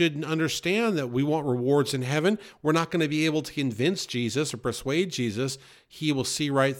should understand that we want rewards in heaven. We're not going to be able to convince Jesus or persuade Jesus. He will see right